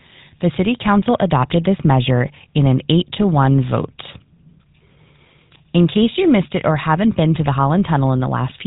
The City Council adopted this measure in an 8 to 1 vote. In case you missed it or haven't been to the Holland Tunnel in the last few